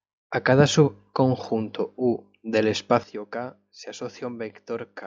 A cada subconjunto 𝑢 del espacio 𝐾 se asocia un vector 𝑘⃗.